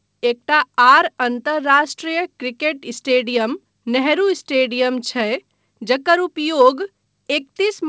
एकटा आर अन्तर्राष्ट्रीय क्रिकेट स्टेडियम नेहरू स्टेडियम छै, जकर उपयोग एकतीस